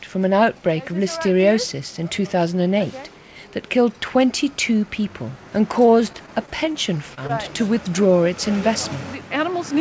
from an outbreak of listeriosis in 2008 that killed 22 people and caused a pension fund to withdraw its investment. The animals